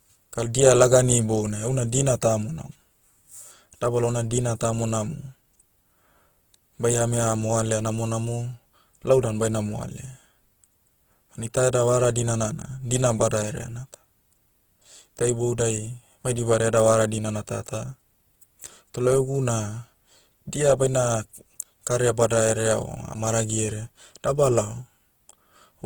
kal dia lagani ibounai houna dina tamona mo. Dabalao una dina tamona mo, baiame ha moalea namonamo, lau dan baina moale. Ban ita eda vara dinana na, dina badahereana ta. Ta iboudai, mai dibada eda vara dinana tata, toh lau egu na, dia baina, karea badaherea o amaragi herea, dabalao,